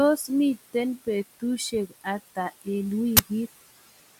tos mito betusiek ata eng' wikit?